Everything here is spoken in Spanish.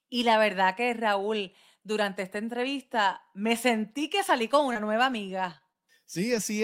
Y la verdad que Raúl, durante esta entrevista me sentí que salí con una nueva amiga. Sí, así